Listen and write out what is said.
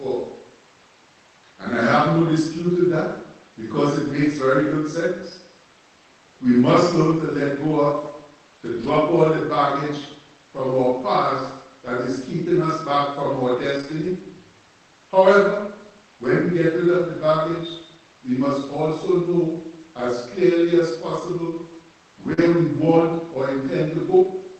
for. And I have no dispute with that because it makes very good sense. We must learn to let go of, to drop all the baggage from our past that is keeping us back from our destiny. However, when we get rid of the baggage, we must also know as clearly as possible where we want or intend to go.